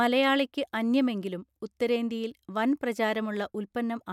മലയാളിക്ക് അന്യമെങ്കിലും ഉത്തരേന്ത്യയിൽ വൻ പ്രചാരമുള്ള ഉത്പന്നം